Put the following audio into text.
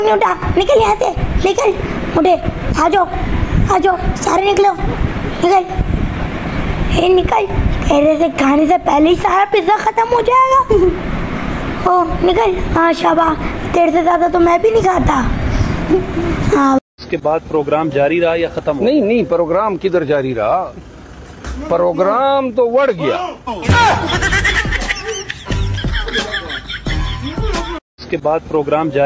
नहीं उठा निकल यहाँ से निकल मोटे आ जाओ आ जाओ सारे निकलो निकल हे निकल तेरे से खाने से पहले ही सारा पिज्ज़ा ख़त्म हो जाएगा ओ निकल हाँ शाबा तेरे से ज़्यादा तो मैं भी नहीं खाता हाँ उसके बाद प्रोग्राम जारी रहा या ख़त्म नहीं नहीं प्रोग्राम किधर जारी रहा प्रोग्राम तो वड़ गया उसके बाद प्रोग्राम